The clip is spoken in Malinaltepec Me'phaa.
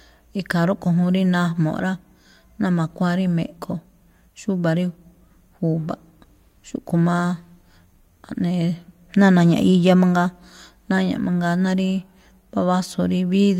Ikhaa róꞌkho̱ juun rí najmuꞌ rá, náa ma̱khuáa rí me̱ꞌkho, xúba̱ rí ju̱ba̱ꞌ, xúꞌkho̱ máá, ja̱ꞌnee, ná naña̱ꞌ iya mangaa, naña̱ꞌ mangaa náa ríí mbá vaso rí vidrio,